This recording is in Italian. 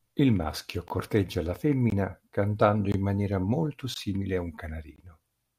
Il maschio corteggia la femmina cantando in maniera molto simile a un canarino.